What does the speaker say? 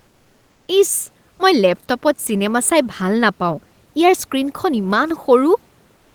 ইচ। মই লেপটপত চিনেমা চাই ভাল নাপাওঁ। ইয়াৰ স্ক্ৰীনখন ইমান সৰু।